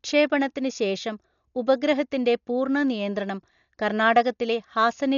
വിക്ഷേപണത്തിന് ശേഷം ഉപഗ്രഹത്തിൻ്റെ പൂർണ്ണ നിയന്ത്രണം കർണ്ണാടകത്തിലെ ഹാസനിലുള്ള